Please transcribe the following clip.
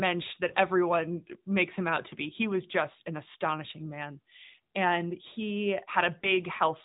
mensch that everyone makes him out to be. He was just an astonishing man. And he had a big health